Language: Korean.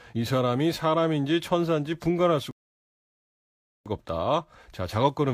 이 사람이 사람인지 천사인지 분간할 수가 없다. 자, 작업 걸음